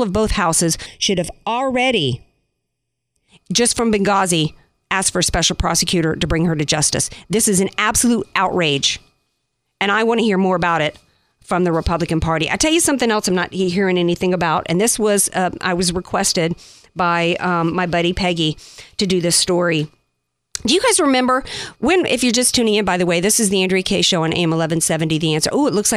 of both houses, should have already, just from Benghazi, asked for a special prosecutor to bring her to justice. This is an absolute outrage. And I want to hear more about it from the Republican Party. I tell you something else I'm not hearing anything about, and this was uh, I was requested by um, my buddy Peggy to do this story. Do you guys remember when, if you're just tuning in, by the way, this is the Andrea Kaye. Show on AM 1170, The Answer. Oh, it looks